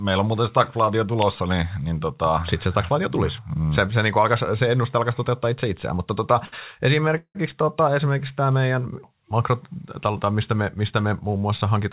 meillä on muuten stagflaatio tulossa, niin, niin tota... Sitten se stagflaatio tulisi. Mm. Se, se, niin alkaisi, se ennuste alkaisi toteuttaa itse itseään, mutta tota, esimerkiksi, tota, esimerkiksi tämä meidän makrotalta, mistä me, mistä me muun muassa hankitaan